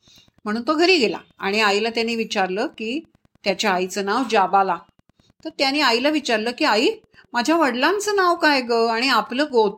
म्हणून तो घरी गेला आणि आईला त्याने विचारलं की त्याच्या आईचं नाव जाबाला तर त्याने आईला विचारलं की आई माझ्या वडिलांचं नाव काय ग आणि आपलं गोत्र